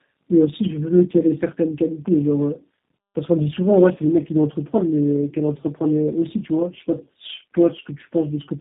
Et aussi, je veux qu'elle ait certaines qualités, genre... euh, Parce qu'on dit souvent, ouais, c'est les mecs qui doivent entreprendre, mais euh, qu'elle entreprenne euh, aussi, tu vois. Je sais pas, t- toi, ce que tu penses de ce